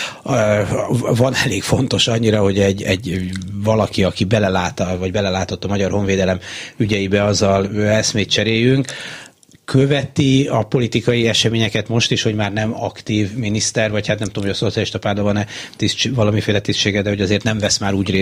van elég fontos annyira, hogy egy, egy valaki, aki belelát, vagy belelátott a magyar honvédelem ügyeibe, azzal eszmét cseréljünk követi a politikai eseményeket most is, hogy már nem aktív miniszter, vagy hát nem tudom, hogy a szocialista párda van-e tiszt, valamiféle tisztsége, de hogy azért nem vesz már úgy